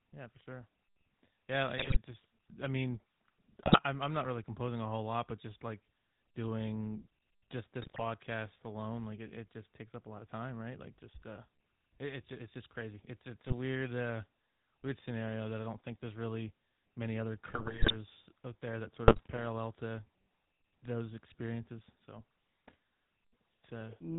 yeah, for sure. Yeah, I, just, I mean, I, I'm I'm not really composing a whole lot, but just like doing just this podcast alone, like it, it just takes up a lot of time, right? Like just uh, it, it's just, it's just crazy. It's it's a weird uh weird scenario that I don't think there's really many other careers out there that sort of parallel to those experiences. So uh,